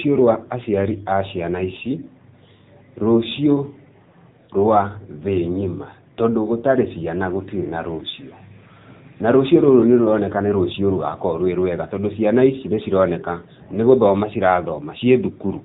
rwa aciari a ciana ici, rũciũ rwa thĩ ng'ima tondũ gũtarĩ ciana gũtirĩ na rũciũ, na rũciũ rũrũ nĩ rũroneka nĩ rũciũ rũgakorwo rwĩ rwega tondũ ciana ici nĩ cironeka nĩ gũthoma cirathoma , ciĩ thukuru.